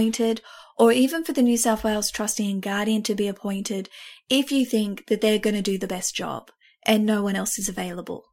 appointed or even for the New South Wales Trustee and Guardian to be appointed if you think that they're going to do the best job and no one else is available.